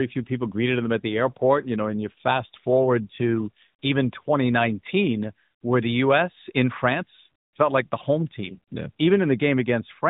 few people greeted them at the airport, you know, and you fast forward to even 2019, where the US in France felt like the home team. Yeah. Even in the game against